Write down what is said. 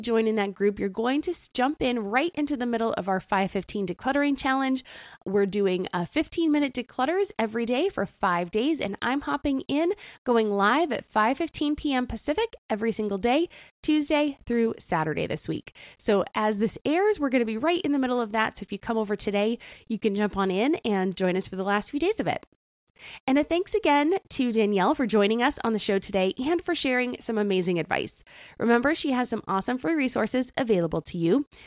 join in that group, you're going to jump in right into the middle of our 515 decluttering challenge. We're doing a uh, 15 minute declutters every day for five days, and I'm hopping in going live at 5:15 p.m. Pacific every single day, Tuesday through Saturday this week. So as this airs, we're going to be right in the middle of that. So if you come over today, you can jump on in and join us for the last few days of it. And a thanks again to Danielle for joining us on the show today and for sharing some amazing advice. Remember, she has some awesome free resources available to you.